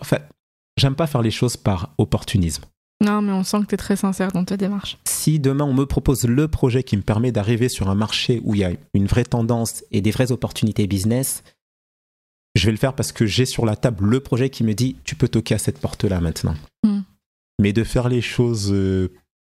Enfin, j'aime pas faire les choses par opportunisme. Non, mais on sent que tu es très sincère dans ta démarche. Si demain on me propose le projet qui me permet d'arriver sur un marché où il y a une vraie tendance et des vraies opportunités business, je vais le faire parce que j'ai sur la table le projet qui me dit tu peux toquer à cette porte-là maintenant. Mhm. Mais de faire les choses euh,